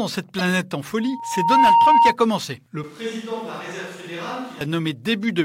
dans cette planète en folie, c'est Donald Trump qui a commencé. Le président de la Réserve fédérale, qu'il a nommé début